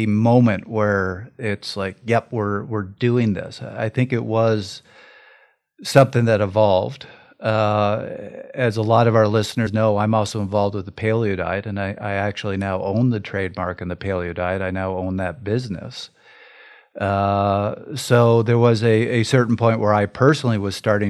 moment where it's like yep we're we're doing this i think it was something that evolved uh, as a lot of our listeners know i'm also involved with the paleo diet and I, I actually now own the trademark and the paleo diet i now own that business uh, so there was a, a certain point where I personally was starting